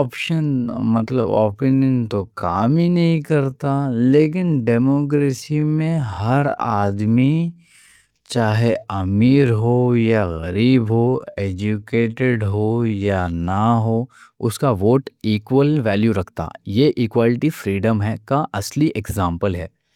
اوپینین تو کام ہی نہیں کرتا۔ لیکن ڈیموکریسی میں ہر آدمی چاہے امیر ہو یا غریب ہو، ایڈیوکیٹڈ ہو یا نہ ہو، اس کا ووٹ ایکول ویلیو رکھتا، یہ ایکوالٹی فریڈم کا اصلی ایکزامپل ہے۔